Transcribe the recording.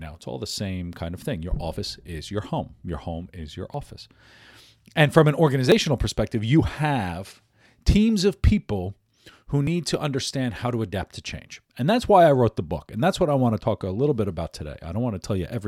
now. It's all the same kind of thing. Your office is your home. Your home is your office. And from an organizational perspective, you have teams of people who need to understand how to adapt to change. And that's why I wrote the book. And that's what I want to talk a little bit about today. I don't want to tell you